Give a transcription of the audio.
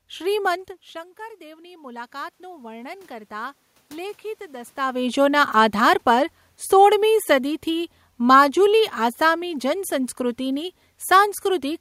શ્રીમંત શંકરદેવની મુલાકાતનું વર્ણન કરતા લેખિત દસ્તાવેજોના આધાર પર સોળમી સદીથી માજુલી આસામી જનસંસ્કૃતિની સાંસ્કૃતિક